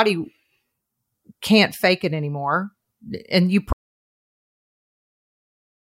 body can't fake it anymore and you pr- let